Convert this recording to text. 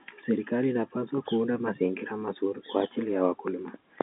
Serikali inapaswa kuunda mazingira mazuri kwa ajili ya wakulima.